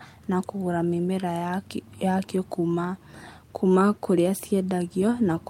na kũgũra mĩmera yakĩo kuma, kuma kũrĩa ciendagio na